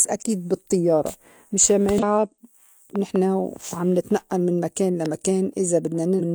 أكيد بالطيّارة مشان ما نتعب ونحن وعم نتنئّل من مكان لمكان إذا بدنا ننئل من